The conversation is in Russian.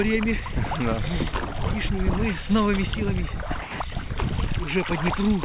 калориями, да. лишними мы с новыми силами уже по Днепру